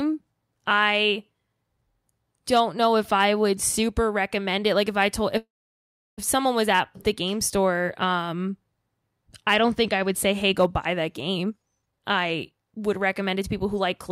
I don't know if I would super recommend it. Like if I told if someone was at the game store, um, I don't think I would say, "Hey, go buy that game." I would recommend it to people who like